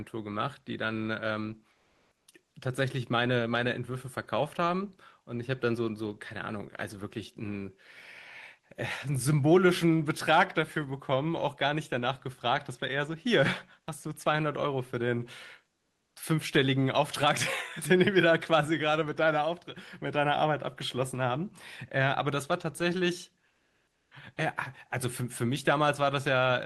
gemacht, die dann ähm, tatsächlich meine, meine Entwürfe verkauft haben. Und ich habe dann so, so, keine Ahnung, also wirklich einen, einen symbolischen Betrag dafür bekommen, auch gar nicht danach gefragt. Das war eher so, hier, hast du 200 Euro für den fünfstelligen Auftrag, den wir da quasi gerade mit deiner, Auftra mit deiner Arbeit abgeschlossen haben. Äh, aber das war tatsächlich äh, also für, für mich damals war das ja,